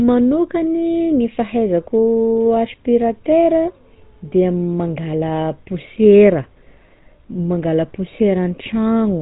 manokany gny fahaizako aspiratera de mangala posiera mangala posiera an-tragno.